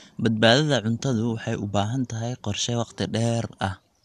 Badbaadada cuntadu waxay u baahan tahay qorshe wakhti dheer ah.